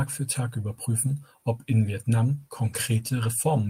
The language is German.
für Tag überprüfen, ob in Vietnam konkrete Reformen